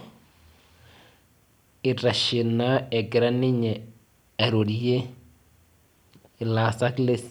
itashe naa egira ninye airorie laasak lesiai